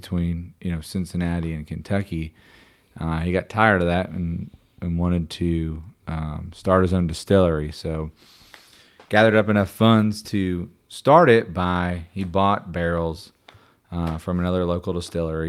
between, you know, Cincinnati and Kentucky. Uh, he got tired of that and and wanted to um, start his own distillery. So gathered up enough funds to start it by he bought barrels uh, from another local distillery,